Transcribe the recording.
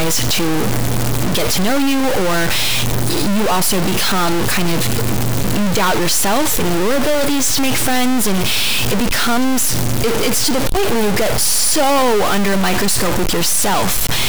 to get to know you, or you also become kind of you doubt yourself and your abilities to make friends, and it becomes it, it's to the point where you get so under a microscope with yourself